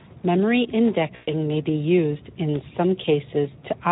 Memory indexing may be used in some cases to